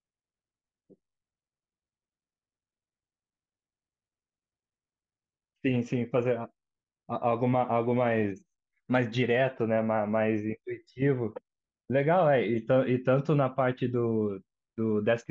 Sim, sim, fazer a- algo, ma- algo mais, mais direto, né? ma- Mais, intuitivo. Legal, é. E, tan- e tanto na parte do, do